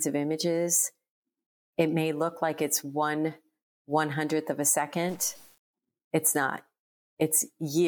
of images, it may look like it's one one hundredth of a second. It's not. It's